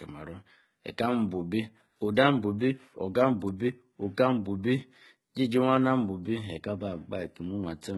kali-maro. ebí. oko. abuaw ebí ígej́i-wah abuaw ebí. eka aba bah. ekí munor atíeh